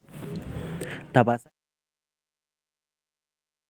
tapasali belekenya saai enkop ang